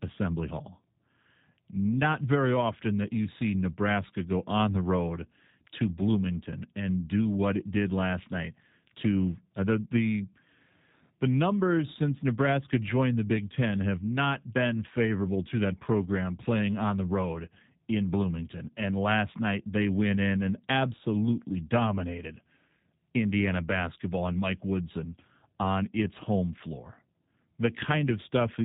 Assembly Hall. Not very often that you see Nebraska go on the road to Bloomington and do what it did last night to uh, the the the numbers since Nebraska joined the Big 10 have not been favorable to that program playing on the road in Bloomington and last night they went in and absolutely dominated Indiana basketball and Mike Woodson on its home floor. The kind of stuff that